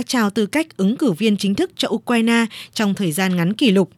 trao tư cách ứng cử viên chính thức cho Ukraine trong thời gian ngắn kỷ lục.